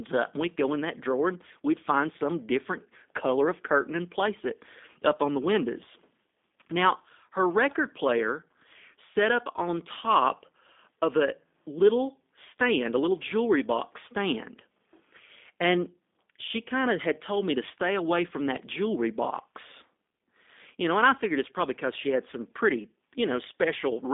up. And we'd go in that drawer and we'd find some different color of curtain and place it up on the windows. Now, her record player set up on top of a little stand, a little jewelry box stand. And she kind of had told me to stay away from that jewelry box you know, and I figured it's probably because she had some pretty, you know, special